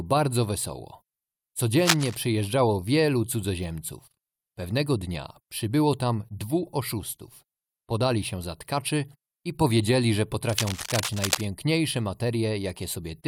bardzo wesoło. Codziennie przyjeżdżało wielu cudzoziemców. Pewnego dnia przybyło tam dwu oszustów. Podali się za tkaczy i powiedzieli, że potrafią tkać najpiękniejsze materie, jakie sobie